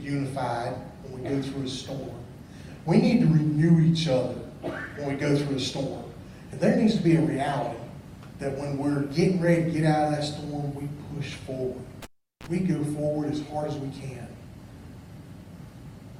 unified when we go through a storm. We need to renew each other when we go through a storm. And there needs to be a reality that when we're getting ready to get out of that storm, we push forward. We go forward as hard as we can